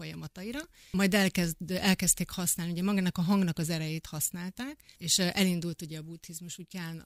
folyamataira. Majd elkezd, elkezdték használni, ugye magának a hangnak az erejét használták, és elindult ugye a buddhizmus útján